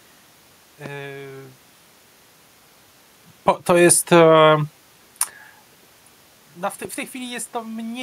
yy, to jest. No w, te, w tej chwili jest to mniej